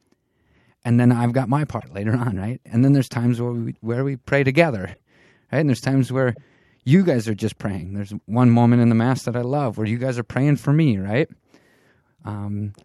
and then I've got my part later on, right? And then there's times where we where we pray together, right? And there's times where you guys are just praying. There's one moment in the mass that I love where you guys are praying for me, right? Um,